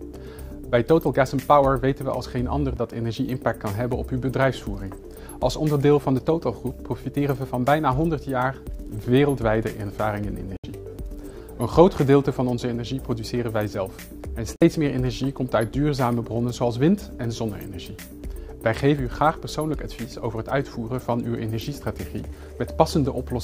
Bij Total Gas Power weten we als geen ander dat energie impact kan hebben op uw bedrijfsvoering. Als onderdeel van de Total Groep profiteren we van bijna 100 jaar wereldwijde ervaring in energie. Een groot gedeelte van onze energie produceren wij zelf, en steeds meer energie komt uit duurzame bronnen zoals wind- en zonne-energie. Wij geven u graag persoonlijk advies over het uitvoeren van uw energiestrategie met passende oplossingen